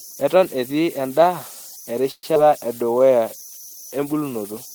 Eton etii endaa erishata e dukuya ebulunoto.